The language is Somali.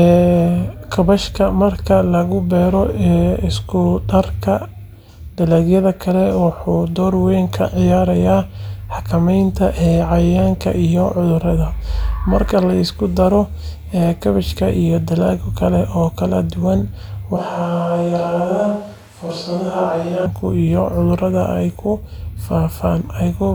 Kaabashka marka lagu beero isku-darka dalagyada kale, wuxuu door weyn ka ciyaaraa xakamaynta cayayaanka iyo cudurrada. Marka la isku daro kaabashka iyo dalagyo kale oo kala duwan, waxaa yaraada fursadda cayayaanka iyo cudurrada ay ku faaftaan